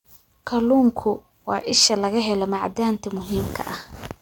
Kalluunku waa isha laga helo macdanta muhiimka ah.